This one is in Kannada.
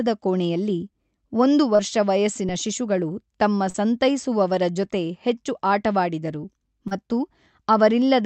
ಕೋಣೆಯಲ್ಲಿ, ಒಂದು ವರ್ಷ ವಯಸ್ಸಿನ ಶಿಶುಗಳು ತಮ್ಮ ಸಂತೈಸುವವರ ಜೊತೆ ಹೆಚ್ಚು ಆಟವಾಡಿದರು ಮತ್ತು ಅವರಿಲ್ಲದ